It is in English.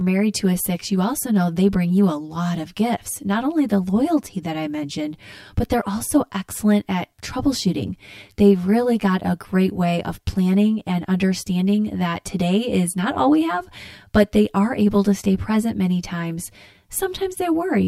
married to a six, you also know they bring you a lot of gifts. Not only the loyalty that I mentioned, but they're also excellent at troubleshooting. They've really got a great way of planning and understanding that today is not all we have, but they are able to stay present many times. Sometimes they worry,